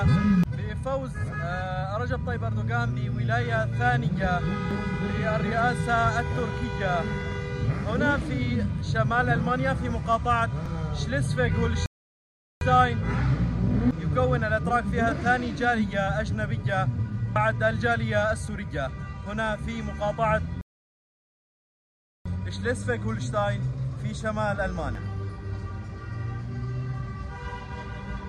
بفوز آه، رجب طيب أردوغان بولاية ثانية للرئاسة التركية هنا في شمال ألمانيا في مقاطعة شليسفيغ هولشتاين تكون الأتراك فيها ثاني جالية أجنبية بعد الجالية السورية هنا في مقاطعة شليسفيغ هولشتاين في شمال ألمانيا